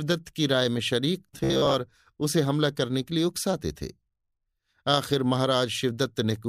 शिवदत्त की राय में शरीक थे और उसे हमला करने के लिए उकसाते थे आखिर महाराज शिवदत्त ने